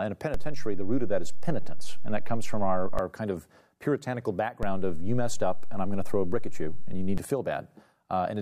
and a penitentiary, the root of that is penitence. And that comes from our, our kind of puritanical background of you messed up and I'm going to throw a brick at you and you need to feel bad. Uh, and it